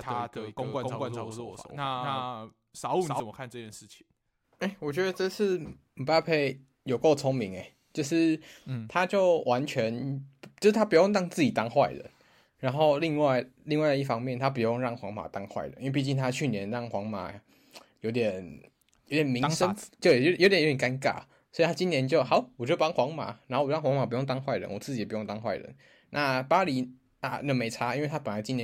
他的一个公关操作手法。那傻武你怎么看这件事情？哎，我觉得这是 b a 佩 e 有够聪明哎，就是嗯，他就完全就是他不用当自己当坏人，然后另外另外一方面他不用让皇马当坏人，因为毕竟他去年让皇马。有点有点名声，就有有点有点尴尬，所以他今年就好，我就帮皇马，然后我让皇马不用当坏人，我自己也不用当坏人。那巴黎啊，那没差，因为他本来今年